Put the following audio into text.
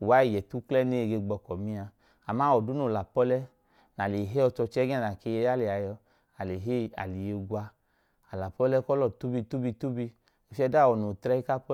uwaiye t’uklo ẹnege gbọọko mẹa aman awọ duu no lapọlẹ nale hei ọchọọchi ẹgẹ na kei ya lẹya yọọ, ale hei aliye gwa, al’apọle kọ luọ tubi tubi tubi ofieduu awọ no w’otrei kapole